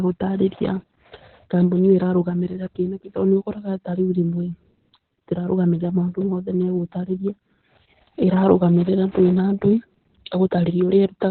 magagũtarĩria kambuni ĩyo ĩrarũgamĩrĩra kĩ na kĩ. Tondũ rĩmwe nĩ ũkoraga ta rĩu rĩmwe citirarũgamĩrĩra maũndũ mothe, megũgũtarĩria ĩrarũgamĩrĩra ndwĩ na ndwĩ, agũtarĩrie ũrĩa ĩrutaga